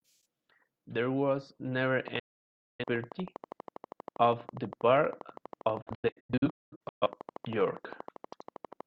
There was never any impropriety on the part of The Duke of York.